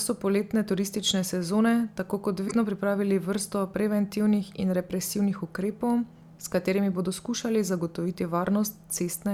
poletne turistične sezone tako kot vedno pripravili vrsto preventivnih in represivnih ukrepov, s katerimi bodo skušali zagotoviti varnost cestnega